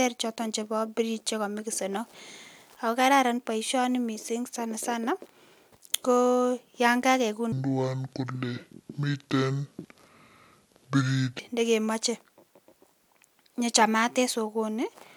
choton chebo [cs[ breed che komikusenok, ako kararan boisioni sana sana yon kakekunduan kole miten breed nekemoche nechamaat en sokoni